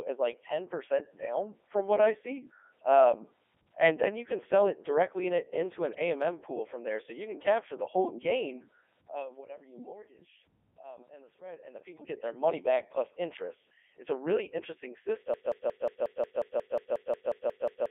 as like 10% down from what I see. Um, and then you can sell it directly in it into an AMM pool from there. So you can capture the whole gain of whatever you mortgaged um, and the spread, and the people get their money back plus interest. It's a really interesting system